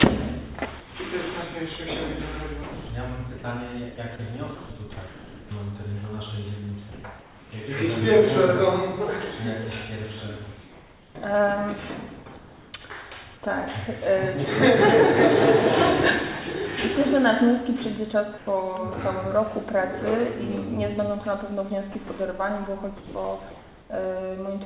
Ja mam pytanie, jakie wnioski tutaj z monitoringu naszej dzielnicy? Jakieś pierwsze są. Czy jakieś pierwsze? Um, tak. Myślę, że na wnioski przyjdzie czas po całym roku pracy i nie będą to na pewno wnioski w oderwaniu, bo chodzi o e,